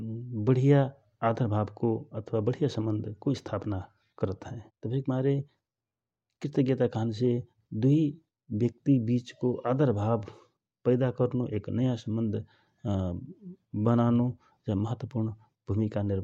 बढिया आदरभावको बढिया सम्बन्धको स्थापित करत हए । तवहिक मारे कृतज्ञता कहन्से दुइ ब्यक्ति बिचको आदरभाव पैदा करनो एक नयाँ सम्बन्ध बनानो जा महत्वपुर्ण भुमिका